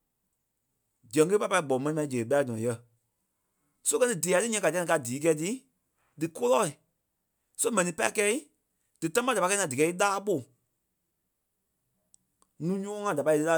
zɛŋ kaoi kée pâi pâi gbɔŋ mɛni mai í ziɣe ɓia dɔnɔ yɛ̂. So kɛ́ ní diai tí ǹyaŋ ka dîa ni ka díi kɛ̂i tî dí kôloɔi so mɛnii pâi kɛ́i dí támaa da pâi kɛ́i na díkɛ ílaa ɓó. Núu nyɔ́ŋɔɔ ŋa da pâi kɛ̂i ílaa